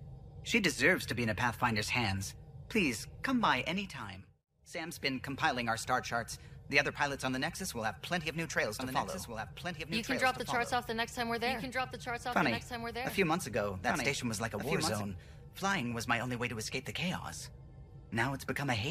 She deserves to be in a Pathfinder's hands. Please, come by any time. Sam's been compiling our star charts. The other pilots on the Nexus will have plenty of new trails to follow. You can drop the charts off the next time we're there. Funny. A few months ago, that station was like a war zone. Flying was my only way to escape the chaos. Now it's become a